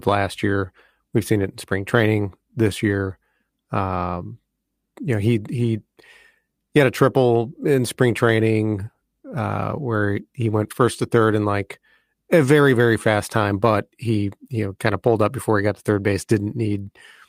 of last year. We've seen it in spring training this year. Um, you know, he he he had a triple in spring training uh, where he went first to third in like a very very fast time, but he you know kind of pulled up before he got to third base. Didn't need